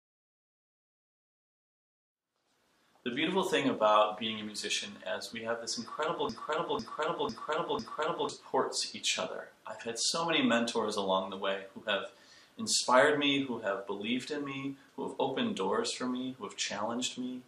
The beautiful thing about being a musician is we have this incredible supports each other. I've had so many mentors along the way who have inspired me, who have believed in me, who have opened doors for me, who have challenged me